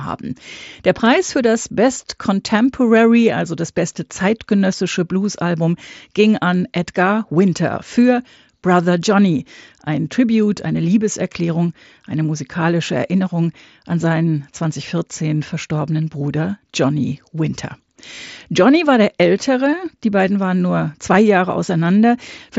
haben. Der Preis für das Best Contemporary, also das beste zeitgenössische Blues-Album, ging an Edgar Winter für Brother Johnny, ein Tribute, eine Liebeserklärung, eine musikalische Erinnerung an seinen 2014 verstorbenen Bruder Johnny Winter. Johnny war der Ältere, die beiden waren nur zwei Jahre auseinander.